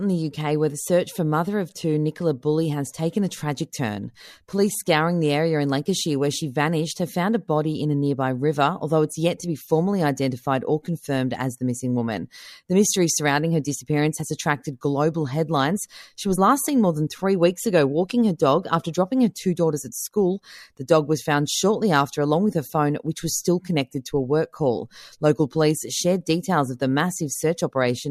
in the UK, where the search for mother of two, Nicola Bulley, has taken a tragic turn. Police scouring the area in Lancashire where she vanished have found a body in a nearby river, although it's yet to be formally identified or confirmed as the missing woman. The mystery surrounding her disappearance has attracted global headlines. She was last seen more than three weeks ago walking her dog after dropping her two daughters at school. The dog was found shortly after, along with her phone, which was still connected to a work call. Local police shared details of the massive search operation